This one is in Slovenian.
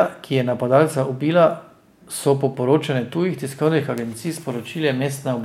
ki je napadalca ubila, so po poročanju tujih tiskovnih agencij sporočile mestne